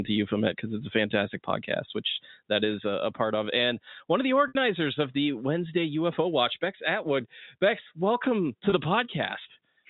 to Euphomet because it's a fantastic podcast, which that is a, a, part of. And one of the organizers of the Wednesday UFO Watch, Bex Atwood. Bex, welcome to the podcast.